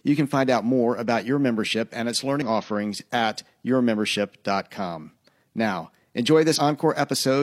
You can find out more about your membership and its learning offerings at yourmembership.com. Now, enjoy this Encore episode